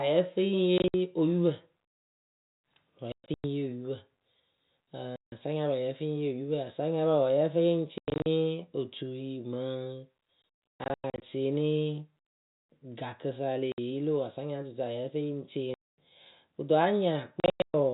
wǝ́ yǝ́ǝ fɨ yɨ ŋ yee oyupǝ. Wǝ́ yǝ́ǝ fɨ yɨ ŋ yee oyupǝ. Ɨŋŋ asanyaapǝ wǝ́ yǝ́ǝ fɨ yɨ ŋ cɩɩnɩɩ otui mɨŋ a la cɩɩnɩɩ, gakɨsa e le yee yɩlɩʊ asanyaatuisa wǝ́ yǝ́ǝ fɨ yɨ ŋ cɩɩnɩ. Kɨto anyɩŋ akpɛɛyǝ wɔɔ,